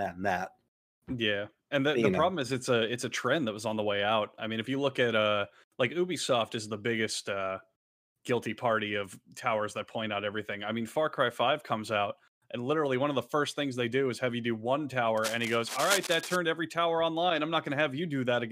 that and that. Yeah. And the, the problem is it's a it's a trend that was on the way out. I mean, if you look at uh like Ubisoft is the biggest uh guilty party of towers that point out everything. I mean, Far Cry 5 comes out and literally one of the first things they do is have you do one tower and he goes, "All right, that turned every tower online. I'm not going to have you do that